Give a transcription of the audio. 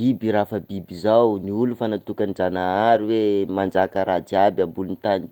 biby raha efa biby zao, ny olo efa natokan-janahary hoe manjaka raha jiaby ambonin-tany